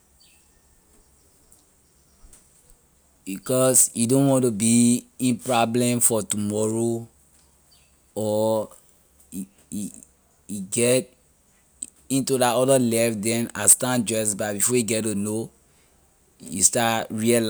because you don’t want to be in problem for tomorrow get in to la other life then as time dress back before you get to know you start